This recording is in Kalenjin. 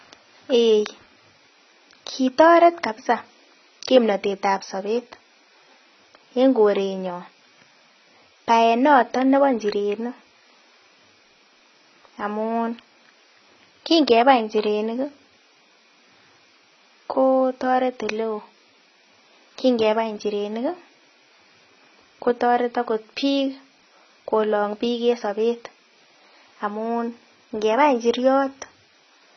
Eei kotoret kabisa kimnotet ab sobeten korenyon baet noton nebo njirenik amunkingebai njirenik ko toret oleo kingebai njirenik kolong' biik en sobet amun ngebai njiriot